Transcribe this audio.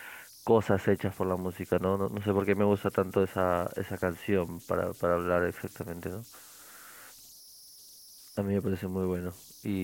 cosas hechas por la música, ¿no? No, no sé por qué me gusta tanto esa, esa canción para, para hablar exactamente, ¿no? A mí me parece muy bueno.